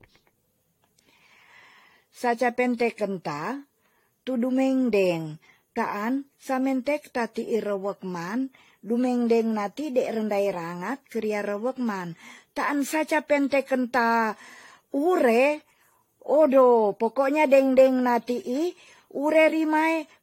Sa ca penteken ta tu dumendeng taan samen tek ta tiir rewek man dumengdeng nati deer rendae ranga keria rewek man. taan sa ca pentekan ta uwure, odo pokoknya deing deng na ti'i ure rimae